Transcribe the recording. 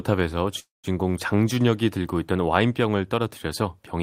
거탑에서 주인공 장준혁이 들고 있던 와인병을 떨어뜨려서 병이